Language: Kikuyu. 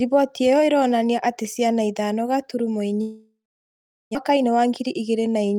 riboti ĩyo ĩronania atĩ ciana ithano gaturuma mwaka-inĩ wa ngiri igĩri na